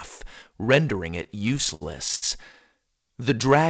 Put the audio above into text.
rendering it useless. The